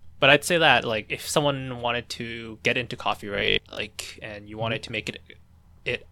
but I'd say that like if someone wanted to get into coffee, right, like and you wanted to make it it